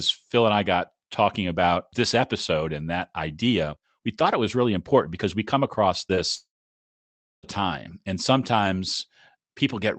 Phil and I got talking about this episode and that idea, we thought it was really important because we come across this time. And sometimes people get